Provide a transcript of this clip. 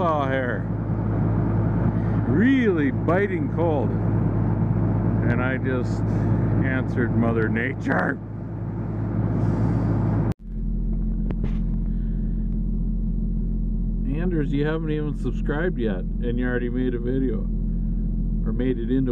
out here. Really biting cold. And I just answered Mother Nature. Anders, you haven't even subscribed yet, and you already made a video. Or made it into